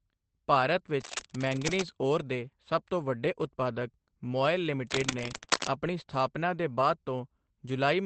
ਭਾਰਤ ਵਿੱਚ manganese ore ਦੇ ਸਭ ਤੋਂ ਵੱਡੇ ਉਦਪਾਦਕ ਮੌਇਲ ਲਿਮਿਟਿਡ ਨੇ ਆਪਣੀ ਸਥਾਪਨਾ ਦੇ ਬਾਅਦ ਤੋਂ ਜੁਲਾਈ